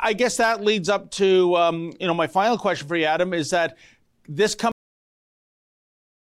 I guess that leads up to, um, you know, my final question for you, Adam, is that this coming